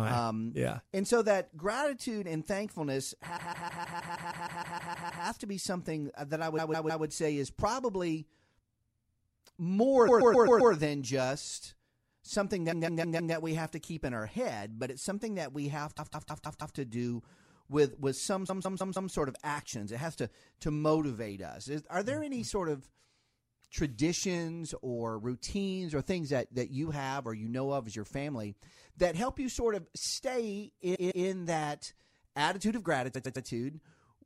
Um, yeah. And so that gratitude and thankfulness have to be something that I would say is probably more than just something that we have to keep in our head, but it's something that we have to do with with some sort of actions. It has to to motivate us. Is, are there any sort of traditions or routines or things that, that you have or you know of as your family that help you sort of stay in that attitude of gratitude